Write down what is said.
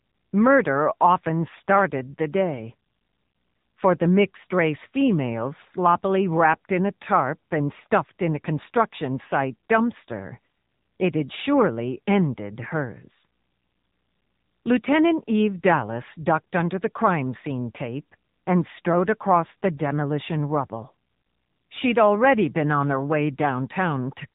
murder often started the day. For the mixed race females sloppily wrapped in a tarp and stuffed in a construction site dumpster, it had surely ended hers. Lieutenant Eve Dallas ducked under the crime scene tape and strode across the demolition rubble. She'd already been on her way downtown to